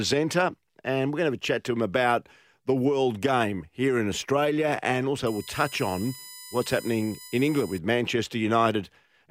presenter. And we're going to have a chat to him about the World Game here in Australia. And also, we'll touch on what's happening in England with Manchester United